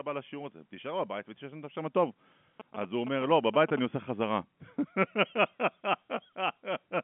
בא לשיעור הזה? תישאר בבית ותשאר שם טוב. אז הוא אומר, לא, בבית אני עושה חזרה.